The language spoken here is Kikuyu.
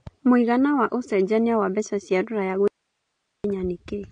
mũigana wa ũcenjanĩa wa mbeca cia rũraya gwĩ Kenya nĩ kĩĩ